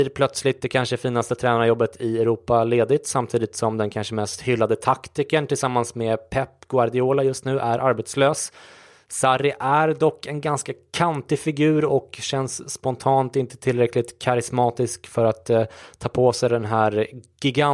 plötsligt plötsligt det kanske finaste tränarjobbet i Europa ledigt samtidigt som den kanske mest hyllade taktikern tillsammans med Pep Guardiola just nu är arbetslös. Sarri är dock en ganska kantig figur och känns spontant inte tillräckligt karismatisk för att eh, ta på sig den här